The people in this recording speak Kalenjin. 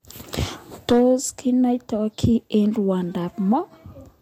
Tos kinoiton kii eng rwondo ab moo?